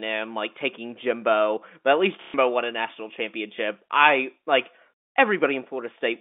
A&M, like taking Jimbo, but at least Jimbo won a national championship. I like everybody in Florida State